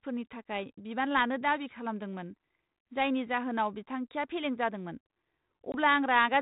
थाखाय बिबान लानो दाबि खालामदोंमोन, जायनि जाहोनाव बिथांखिया फेलें जादोंमोन, अब्ला आं रागाजों